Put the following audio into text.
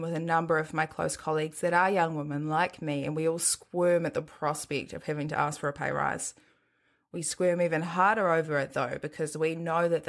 with a number of my close colleagues that are young women like me, and we all squirm at the prospect of having to ask for a pay rise. We squirm even harder over it though, because we know that